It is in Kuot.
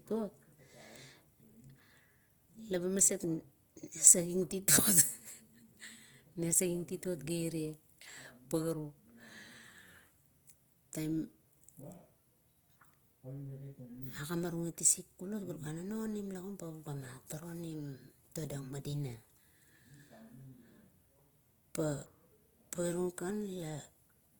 titot eba maset nosaek ming titok, gare. Amamarung isik kulot ga rugama, nuno onim lagum? Pa ugama turo onim todeng madina, pa poirung kar la